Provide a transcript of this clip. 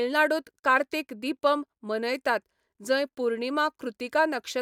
तमिळनाडूंत कार्तिक दीपम मनयतात जंय पूर्णिमा कृतिका